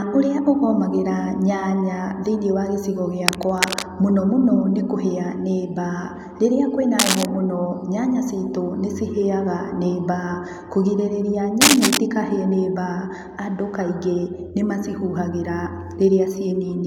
ũrĩa ũgomagĩra nyanya thĩiniĩ wa gĩcigo gĩakwa mũno mũno nĩkũhĩa nĩ mbaa. Rĩrĩa kwĩ na heho mũno nyanya citũ nĩcihĩaga nĩ mbaa. Kũgirĩrĩria nyanya itikahĩe nĩ mbaa andũ kaingĩ nĩmacihuhagĩra rĩrĩa ciĩ nini.